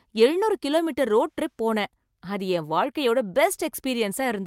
எழுநூறு kilometre road trip போனேன். அது என் வாழ்க்கையோட பெஸ்ட் எக்ஸ்பீரியன்ஸா